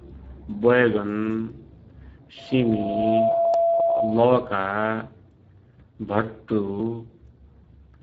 बैगन, सीमी, लोका, भट्ट,